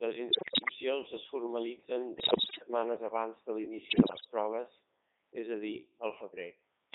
Les inscripcions es formalitzen deu setmanes abans de l'inici de les proves, és a dir, al febrer.